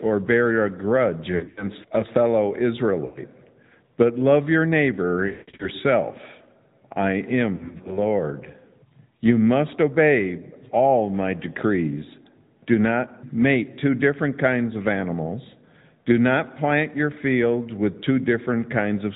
or bear a grudge against a fellow Israelite, but love your neighbor as yourself. I am the Lord. You must obey all my decrees. Do not mate two different kinds of animals. Do not plant your field with two different kinds of